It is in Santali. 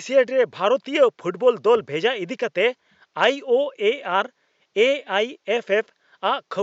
ᱤᱥᱤᱭᱟᱰ ᱨᱮ ᱵᱷᱟᱨᱚᱛᱤᱭᱚ ᱯᱷᱩᱴᱵᱚᱞ ᱫᱚᱞ ᱵᱷᱮᱡᱟ ᱤᱫᱤ ᱠᱟᱛᱮ ᱟᱭ ᱳ ᱮ ᱟᱨ ᱮ ᱟᱭ ᱮᱯᱷ ᱮᱯᱷ ᱼᱟᱜ